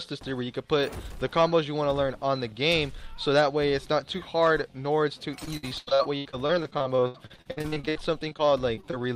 3 where you could put the combos you want to learn on the game so that way it's not too hard nor it's too easy so that way you could learn the combos and then they get something called like the